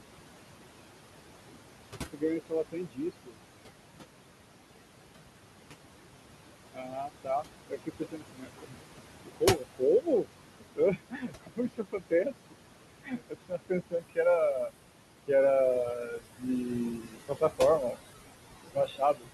Você ganhou a instalação em disco. Ah, tá. Eu fiquei pensando assim, né, como? Como? Como, Hã? Como isso acontece? Eu tava pensando que era que era de plataforma, baixado.